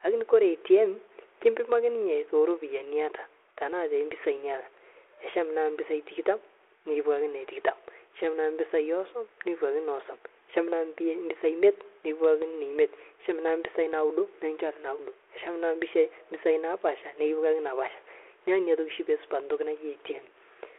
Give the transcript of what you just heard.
lakini ore atm kimpimaki ninye too ropiyiani niataa anaa too mpisai niata nisham naaji naa ropiyiani tikitam nikipuo ake naa tikitam naa osom nepuo ake ina osom shaam naaji mpisai imiet nepuo ake nena imiet nishom naaji mpisai naudo nekinchori naaudo nishom naaji mpisai naapasha nekipuo ake naapasha niaku ina oshi pee esipa entoki naji atm